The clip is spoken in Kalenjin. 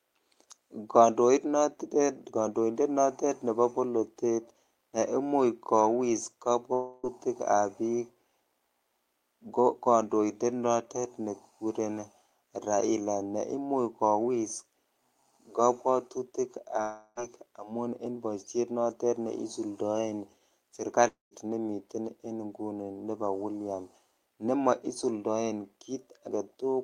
Kondoit notet, kondointet notet nebo bolotet neimuch kowis kobwotutikab biik ko kondoindet notet nekikuren Raila neimuch kowis kobwotutikab biik amun en boishet neisuldoen serikalit nemiten en inguni nebo William nemo isuldoen kiit aketukul